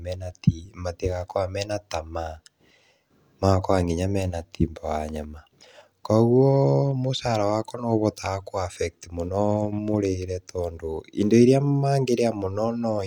mena ti matigakorwe mena tamaa, magakorwo kinya mena tiba wa nyama. Koguo mũcara wakwa nĩũhotaga kũ affect mũno mũrĩre, tondũ indo iria mangĩrĩa mũno no